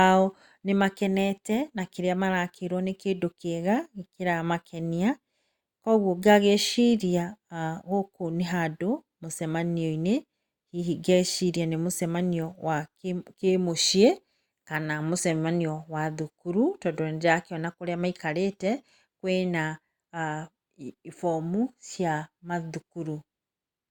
wao nĩ makenete na kĩrĩa marakĩrwo nĩ kĩndũ kĩega kĩramakenia, koguo ngagĩciria gũkũ nĩ handũ mũcemanio-inĩ , hihi ngeciria nĩ mũcemanio wa kĩmũciĩ kana mũcemanio wa thukuru, tondũ nĩ ndĩrakĩona kũrĩa maikarĩte kwĩ na bomu cia mathukuru.